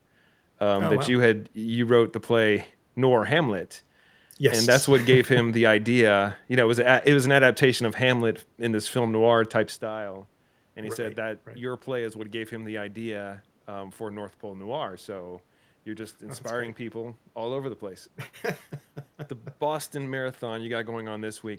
um, oh, that wow. you had you wrote the play Noir Hamlet. Yes. And that's what gave him the idea. You know, it was a, it was an adaptation of Hamlet in this film noir type style, and he right, said that right. your play is what gave him the idea um, for North Pole Noir. So you're just inspiring oh, people all over the place. the Boston Marathon you got going on this